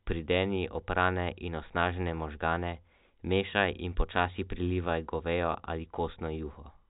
prideni oprane in osnažene možgane, mešaj in počasi prilivaj govejo ali kostno juho.